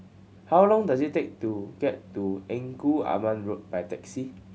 how long does it take to get to Engku Aman Road by taxi